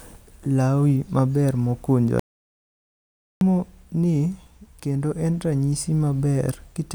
lawi maber mokunjore. Chiemoni kendo en ranyisi maber kitedo